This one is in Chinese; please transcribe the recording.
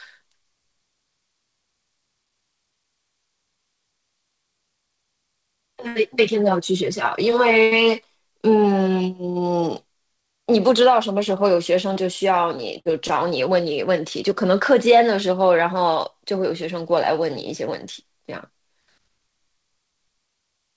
呃，每天都要去学校，因为嗯，你不知道什么时候有学生就需要你，就找你问你问题，就可能课间的时候，然后就会有学生过来问你一些问题，这样。